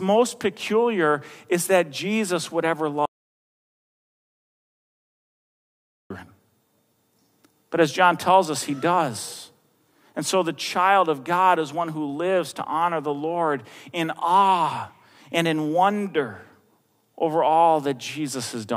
most peculiar is that Jesus would ever love But as John tells us, he does. And so the child of God is one who lives to honor the Lord in awe and in wonder over all that Jesus has